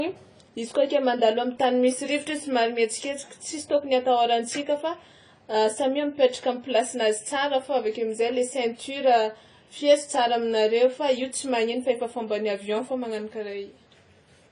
izy kôa ke mandalo am'tany misy rivotra izy somary mihetsiketsika tsisy tôkony atahôrantsika fa samia mipetraka am'plasinazy tsara fa avy akeo am'zay le ceinture fehezo tsara aminareo fa io tsy magnino fa efa fomban'ny avion fao magnano karaha io.